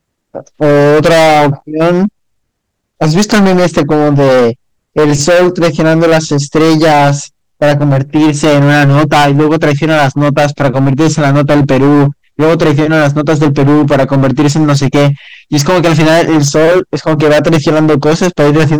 Otra opción. ¿Has visto el meme este como de el sol traicionando las estrellas para convertirse en una nota y luego traiciona las notas para convertirse en la nota del Perú, luego traiciona las notas del Perú para convertirse en no sé qué? Y es como que al final el sol es como que va traicionando cosas para ir